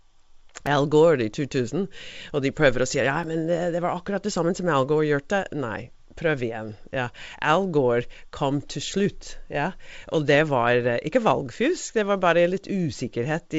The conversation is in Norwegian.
Al Gore i 2000, og de prøver å si ja, men det, det var akkurat det samme som Al Gore gjorde. Nei, prøv igjen. Ja. Al Gore kom til slutt. Ja. Og det var eh, ikke valgfusk, det var bare litt usikkerhet